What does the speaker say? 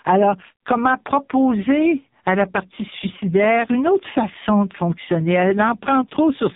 Alors, comment proposer à la partie suicidaire une autre façon de fonctionner? Elle en prend trop sur